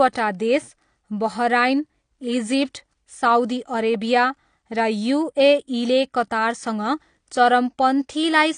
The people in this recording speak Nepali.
देश बहराइन, इजिप्ट, साउदी अरेबिया र युएईले कतारसँग 'चरमपन्थी' लाई